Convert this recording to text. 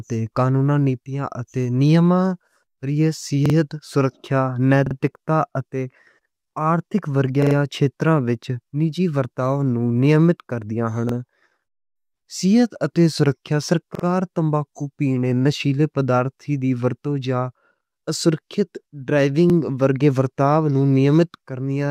تے قانوناں، نیتیاں اتے نیماں راہیں صحت، سرکھِیا، نیتکتا اتے آرتھک ورگیاں شیتران وِچ نجی ورتاؤں نوں نیمّت کر دی ہن۔ صحت اتے سرکھِیا لئی سرکار تمباکو پینے، نشیلی پدارث دی ورتوں جاں سرکھِیت ڈرائیونگ ورگے ورتاؤں نوں نیمّت کرنے